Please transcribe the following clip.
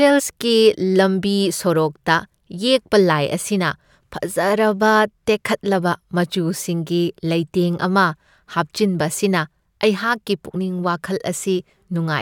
ꯕ꯭ꯔꯨꯁꯦꯜꯁꯀꯤ ꯂꯝꯕꯤ ꯁꯣꯔꯣꯛꯇ ꯌꯦꯛꯄ ꯂꯥꯏ ꯑꯁꯤꯅ ꯐꯖꯔꯕ ꯇꯦꯛꯈꯠꯂꯕ ꯃꯆꯨꯁꯤꯡꯒꯤ ꯂꯩꯇꯦꯡ ꯑꯃ ꯍꯥꯞꯁꯤꯟꯕ ꯑꯁꯤꯅ ꯑꯩꯍꯥꯛꯀꯤ ꯄꯨꯛꯅꯤꯡ ꯋꯥꯈꯜ ꯑꯁꯤ